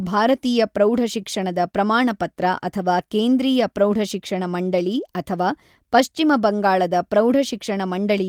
ಭಾರತೀಯ ಪ್ರೌಢ ಶಿಕ್ಷಣದ ಪ್ರಮಾಣಪತ್ರ ಅಥವಾ ಕೇಂದ್ರೀಯ ಪ್ರೌಢ ಶಿಕ್ಷಣ ಮಂಡಳಿ ಅಥವಾ ಪಶ್ಚಿಮ ಬಂಗಾಳದ ಪ್ರೌಢ ಶಿಕ್ಷಣ